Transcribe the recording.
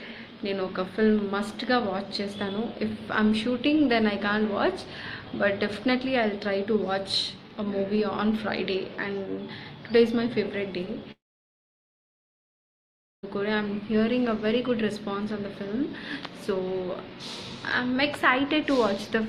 you know, a film must I know If I'm shooting, then I can't watch. But definitely, I'll try to watch a movie on Friday. And today is my favorite day. Ninukore. I'm hearing a very good response on the film. So, I'm excited to watch the